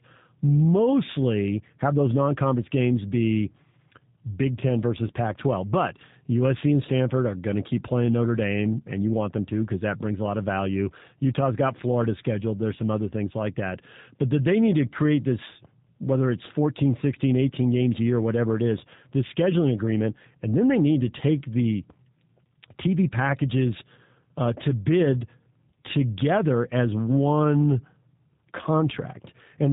mostly have those non conference games be Big Ten versus Pac 12. But USC and Stanford are going to keep playing Notre Dame, and you want them to because that brings a lot of value. Utah's got Florida scheduled. There's some other things like that. But that they need to create this, whether it's 14, 16, 18 games a year, whatever it is, this scheduling agreement. And then they need to take the TV packages uh, to bid together as one contract and